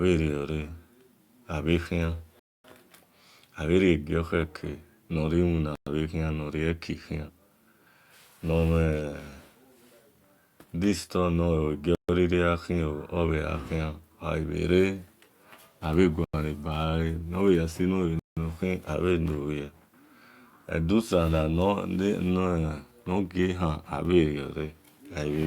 riore abhe khien abhe rie gio khere nor ri wina khian nor rieki rieki nor mhen di store nor gioriri gha khi obhe gha khian ghai bhere abhe guale bale nor ya see nue ghe nor khi abhe lobhie edusala nor gie han abhe riore abhe